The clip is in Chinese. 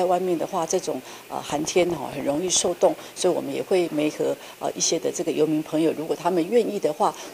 外面的话，这种呃寒天哦，很容易受冻，所以我们也会没和呃一些的这个游民朋友，如果他们愿意的话，